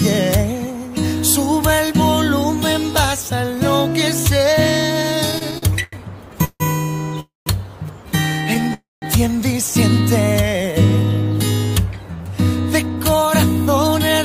Yeah. Sube el volumen, vas a sé, Entiende y siente. De corazones